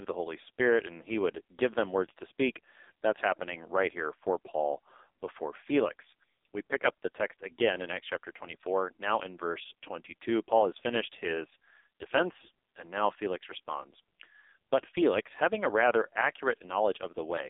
the Holy Spirit and he would give them words to speak. That's happening right here for Paul before Felix. We pick up the text again in Acts chapter 24, now in verse 22. Paul has finished his defense and now Felix responds. But Felix, having a rather accurate knowledge of the way,